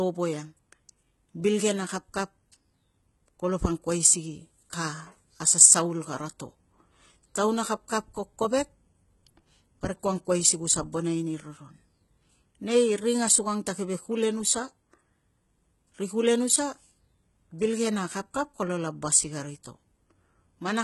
voiang bil ke na kapkap kolo po angkuai si ka asasaul kara to. Taun a kapkap ko kovek, parik kupa angkuai si ku sabonai ni roron. Nei ring asukang ta keve kulenusa, ri kulenusa bil ke na kapkap kolo laba si kari to, man a